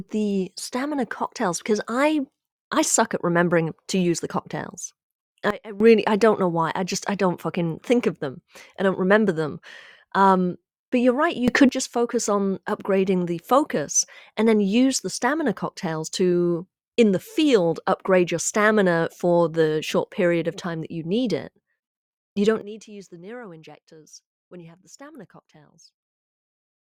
the stamina cocktails because I I suck at remembering to use the cocktails. I, I really I don't know why. I just I don't fucking think of them. I don't remember them. Um, but you're right, you could just focus on upgrading the focus and then use the stamina cocktails to in the field upgrade your stamina for the short period of time that you need it. You don't need to use the neuro injectors when you have the stamina cocktails.